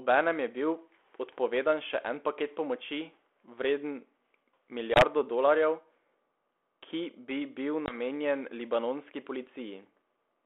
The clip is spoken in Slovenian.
Obenem je bil odpovedan še en paket pomoči, vreden milijardo dolarjev, ki bi bil namenjen libanonski policiji.